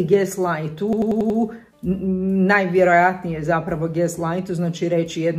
gaslightu najvjerojatnije zapravo gaslightu, znači reći